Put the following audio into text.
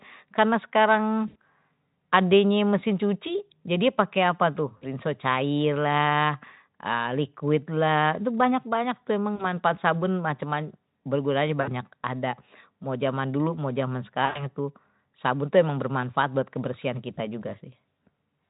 karena sekarang adenye mesin cuci jadi pakai apa tuh rinso cair lah, liquid lah,, ntu banyak banyak tuh, emang manfaat sabun macem macem, ada mau zaman dulu, mau zaman sekarang tuh, sabun memang bermanfaat buat kebersihan kita juga sih.